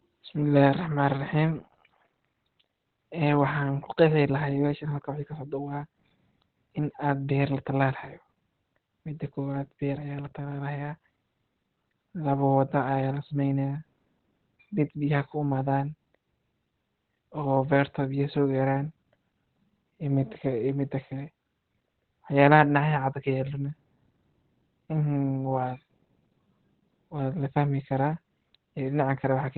Markaad doonaysid inaad beerato qareen, waxaad u baahan tahay inaad doorato meel qorrax badan leh oo ay dhulku yahay mid nadiif ah oo ay biyuhu si fiican ugaadi karaan, kadibna iska hubi in dhulku uu yahay mid jilicsan oo ay ku badan yihiin wixii nafaqo ah oo loo baahan yahay, waxaadna bilaabi kartaa inaad ku shubto miro